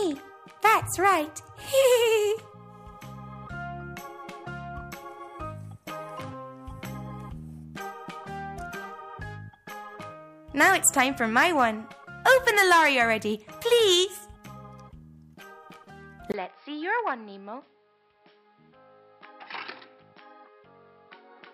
That's right. now it's time for my one. Open the lorry already, please. Let's see your one, Nemo.